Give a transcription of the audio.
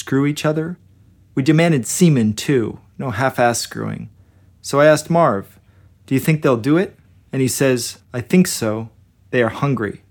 screw each other? We demanded semen, too, no half ass screwing. So I asked Marv, Do you think they'll do it? And he says, I think so. They are hungry.